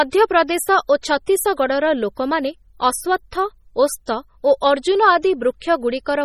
ମଧ୍ୟପ୍ରଦେଶ ଓ ଛତିଶଗଡ଼ର ଲୋକମାନେ ଅଶ୍ୱତ୍ଥ, ଓସ୍ତ ଓ ଅର୍ଜୁନ ଆଦି ବୃକ୍ଷଗୁଡ଼ିକର